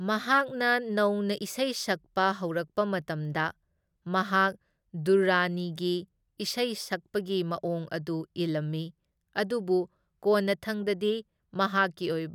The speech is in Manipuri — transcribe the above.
ꯃꯍꯥꯛꯅ ꯅꯧꯅ ꯏꯁꯩ ꯁꯛꯄ ꯍꯧꯔꯛꯄ ꯃꯇꯝꯗ, ꯃꯍꯥꯛ ꯗꯨꯔꯔꯥꯅꯤꯒꯤ ꯏꯁꯩ ꯁꯛꯄꯒꯤ ꯃꯑꯣꯡ ꯑꯗꯨ ꯏꯂꯝꯃꯤ, ꯑꯗꯨꯕꯨ ꯀꯣꯟꯅꯊꯪꯗꯗꯤ ꯃꯍꯥꯛꯀꯤ ꯑꯣꯏꯕ